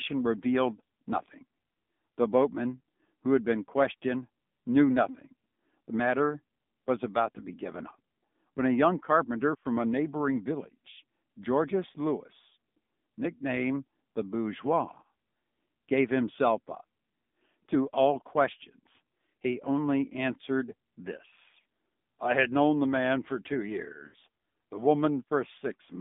revealed nothing. The boatman, who had been questioned, knew nothing. The matter was about to be given up when a young carpenter from a neighboring village, Georges Louis, nicknamed the bourgeois, gave himself up to all questions he only answered this I had known the man for two years, the woman for six